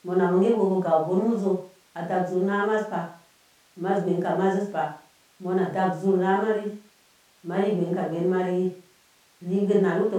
mo̱o̱na mon kə bo̱o̱gawun bun mo̱o̱z ā danz zu'ur na maiza pa-maiz kwega ma iz pa mona dasə zu'ur na marri gweika gwerka marrii. Regə na rotoko